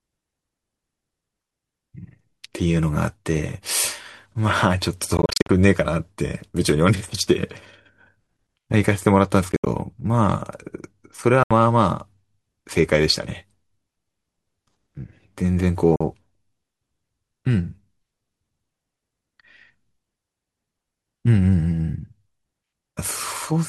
っていうのがあって、まあちょっと飛ばしてくんねえかなって部長にお願いして行かせてもらったんですけど、まあ、それはまあまあ正解でしたね。うん全然こううん。うんうんうんうん、そうで